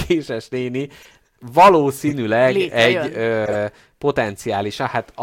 késes néni valószínűleg Létre egy ö, potenciális, hát